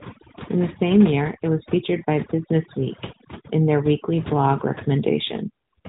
In the same year, it was featured by "BusinessWeek" in their weekly blog recommendation.